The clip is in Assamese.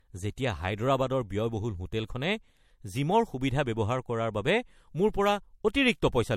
যেতিয়া হায়দৰাবাদৰ ব্য়য়বহুল হোটেলখনে জিমৰ সুবিধা ব্যৱহাৰ কৰাৰ বাবে মোৰ পৰা অতিৰিক্ত পইচা